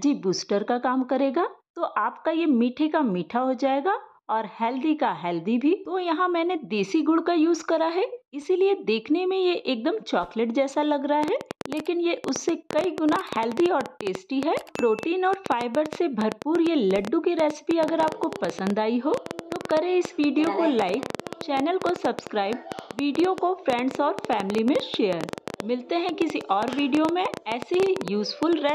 booster का काम करेगा तो आपका ये मीठे का मीठा हो जाएगा और हेल्दी का हेल्दी भी तो यहाँ मैंने देसी गुड़ का यूज़ करा है इसीलिए देखने में ये एकदम चॉकलेट जैसा लग रहा है लेकिन ये उससे कई गुना हेल्दी और टेस्टी है प्रोटीन और फाइबर से भरपूर ये लड्डू की रेसिपी अगर आपको पसंद आई हो तो करें इस वीडियो को लाइक चैनल को सब्सक्राइब वीडियो को फ्रेंड्स और फैमिली में शेयर मिलते हैं किसी और वीडियो में ऐसी ही यूज़फुल